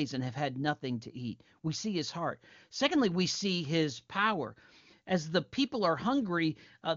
and have had nothing to eat. We see his heart. Secondly, we see his power as the people are hungry, uh,